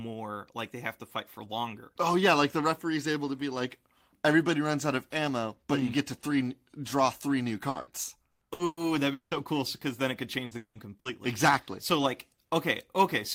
more like they have to fight for longer. Oh yeah, like the referee's able to be like, everybody runs out of ammo, but mm. you get to three draw three new cards. Ooh, that'd be so cool because then it could change the completely. Exactly. So like, okay, okay,